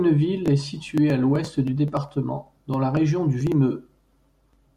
Moyenneville est située à l'ouest du département, dans la région du Vimeu.